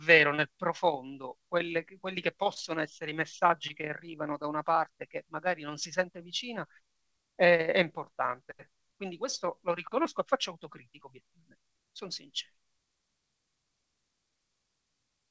davvero nel profondo quelle che- quelli che possono essere i messaggi che arrivano da una parte che magari non si sente vicina, eh, è importante. Quindi questo lo riconosco e faccio autocritico, obiettivamente. Sono sincero.